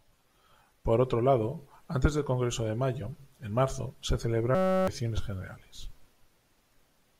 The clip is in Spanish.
Por otro lado, antes del Congreso de mayo, en marzo, se celebraron elecciones generales.